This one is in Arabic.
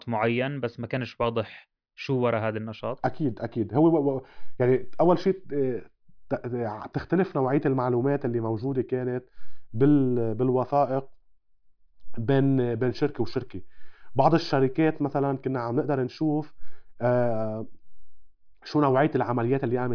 معين بس ما كانش واضح شو ورا هذا النشاط اكيد اكيد هو يعني اول شيء آه، تختلف نوعيه المعلومات اللي موجوده كانت بال بالوثائق بين بين شركه وشركه بعض الشركات مثلا كنا عم نقدر نشوف آه، شو نوعيه العمليات اللي قامت